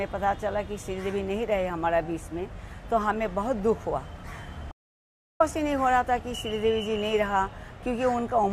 पता चला कि श्रीदेवी नहीं रहे हमारा बीच में तो हमें बहुत दुख हुआ विश्वास ही नहीं हो रहा था कि श्रीदेवी जी नहीं रहा क्योंकि उनका